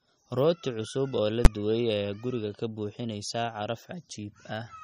Rooti cusub oo la dubay ayaa guriga ka buuxinaysa caraf cajiib ah.